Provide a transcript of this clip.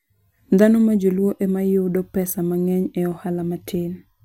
Dhano ma joluo ema yudo pesa mang'eny e ohala matin.